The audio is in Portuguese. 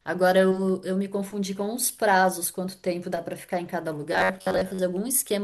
Agora eu, eu me confundi com os prazos, quanto tempo dá pra ficar em cada lugar, porque ela ia fazer algum esquema